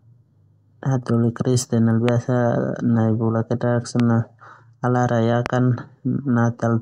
hataholi kristen ala rayakan natal